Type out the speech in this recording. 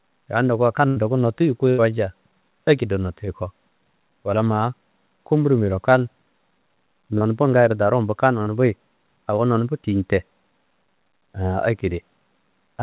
An ndoko kan ndoku notu yukoyirowalcia ekedo notu yuko, wala ma kumbrommero kal nonumbu ngayiro darumbu, kan nonumbuyi awo nonumbu tiyin te. «hesitation » akedi